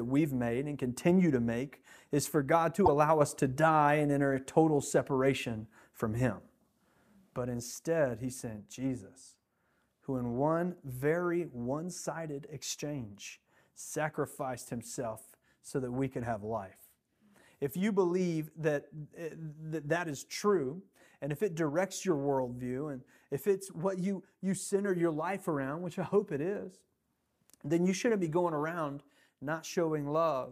we've made and continue to make is for God to allow us to die and enter a total separation from Him. But instead, He sent Jesus, who, in one very one sided exchange, sacrificed Himself so that we could have life if you believe that that is true, and if it directs your worldview, and if it's what you, you center your life around, which I hope it is, then you shouldn't be going around not showing love